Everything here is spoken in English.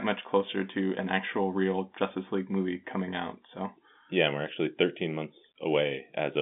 much closer to an actual real Justice League movie coming out. So yeah, we're actually 13 months away as